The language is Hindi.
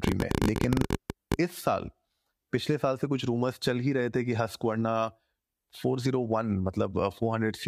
में लेकिन इस साल पिछले साल से कुछ रूमर्स चल ही रहे थे कि हस्कवर्ना 401 मतलब 400